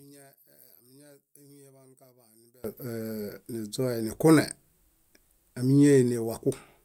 amiñahuyeḃan kaḃãe nimbie niźoe nikunee, amiñaené waku